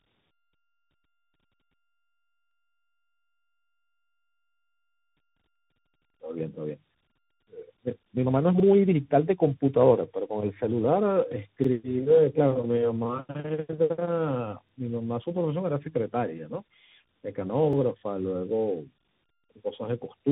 Todo bien, todo bien. Mi, mi mamá no es muy digital de computadora, pero con el celular eh, escribe, claro, mi mamá era, mi mamá su profesión era secretaria, ¿no? Mecanógrafa, luego cosas de